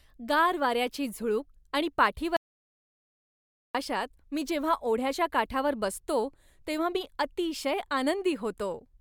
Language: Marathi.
गार वाऱ्याची झुळूक आणि पाठीवरच्या सूर्यप्रकाशात मी जेव्हा ओढ्याच्या काठावर बसतो तेव्हा मी अतिशय आनंदी होतो.